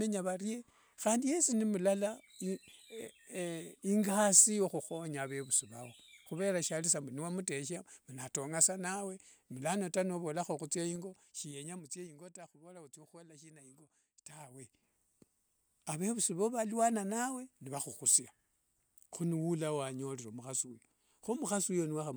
vamenya varie handi yesi n mulala ingasivya khukhonya avevusi vao khuvera shali sa ngawamuteshia natonga nawe lano navolakho khuthia ingo shiyenya muthie ingo taa mbu nothia khukhola shina ingo, tawe avevusi vo valwana nawe nivakhukhusia hii niwulira uwanyorera mukhasi uno, kho omukhasi uyo